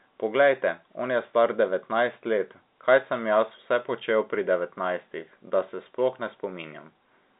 Poglejte, on je star devetnajst let, kaj sem jaz vse počel pri devetnajstih, da se sploh ne spominjam.